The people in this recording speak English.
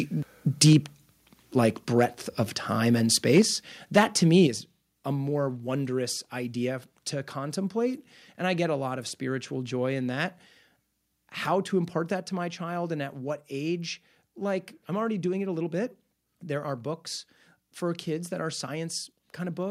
deep like breadth of time and space. That to me is a more wondrous idea to contemplate. And I get a lot of spiritual joy in that. How to impart that to my child and at what age, like I'm already doing it a little bit. There are books for kids that are science kind of books